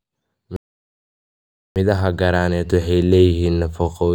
Midhaha granate waxay leeyihiin nafaqooyin